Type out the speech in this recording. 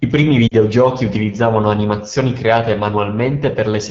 I primi videogiochi utilizzavano animazioni create manualmente per le